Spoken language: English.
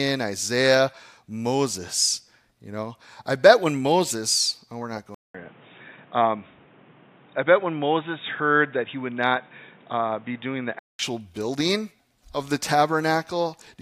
Isaiah, Moses. You know, I bet when Moses, oh, we're not going there yet. Um, I bet when Moses heard that he would not uh, be doing the actual building of the tabernacle, do